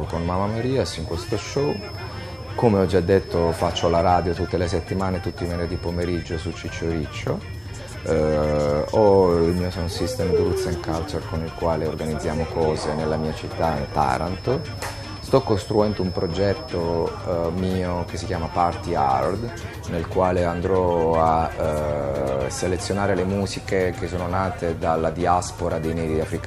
con Mamma Marias in questo show. Come ho già detto faccio la radio tutte le settimane, tutti i venerdì pomeriggio su Ciccio Riccio. Uh, ho il mio sound system Roots and Culture con il quale organizziamo cose nella mia città, in Taranto Sto costruendo un progetto uh, mio che si chiama Party Hard, nel quale andrò a uh, selezionare le musiche che sono nate dalla diaspora dei neri africani